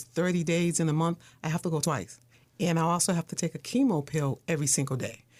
30 days in a month, I have to go twice. And I also have to take a chemo pill every single day.